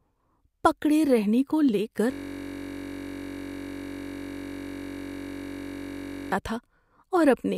پکڑے رہنے کو لے کر تھا اور اپنے